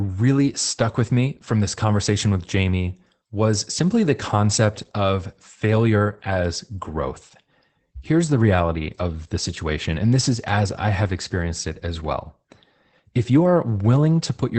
really stuck with me from this conversation with Jamie was simply the concept of failure as growth. Here's the reality of the situation, and this is as I have experienced it as well. If you are willing to put